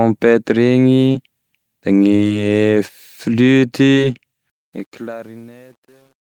trompety reny da gne fluty, gne clarinette